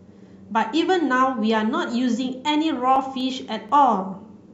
but even now we are not using any raw fish at all